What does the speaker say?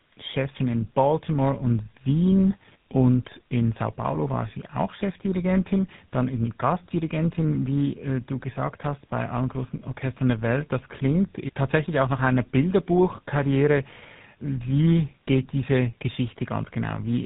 Chefin in Baltimore und Wien und in Sao Paulo war sie auch Chefdirigentin, dann eben Gastdirigentin, wie äh, du gesagt hast, bei allen großen Orchestern der Welt. Das klingt tatsächlich auch nach einer Bilderbuchkarriere. Wie geht diese Geschichte ganz genau? Wie